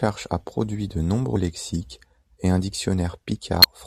recherche a produit de nombreux lexiques et un dictionnaire picard-français.